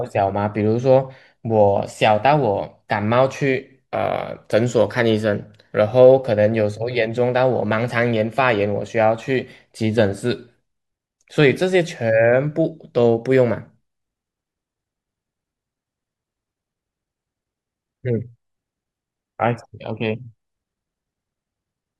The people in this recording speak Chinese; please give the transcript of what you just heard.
小吗？比如说我小到我感冒去呃诊所看医生，然后可能有时候严重到我盲肠炎发炎，我需要去急诊室，所以这些全部都不用嘛？嗯，I o k